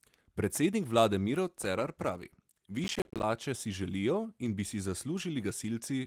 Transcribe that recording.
Predsednik vlade Miro Cerar pravi: "Višje plače si želijo in bi si zaslužili gasilci,